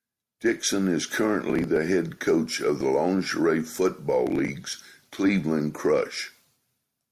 Dixon is currently the head coach of the Lingerie Football League's Cleveland Crush.